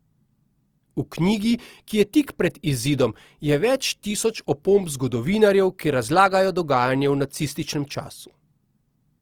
V knjigi, ki je tik pred izidom, je več tisoč opomb zgodovinarjev, ki razlagajo dogajanje v nacističnem času.